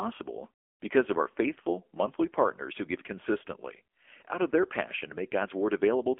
possible because of our faithful monthly partners who give consistently out of their passion to make God's Word available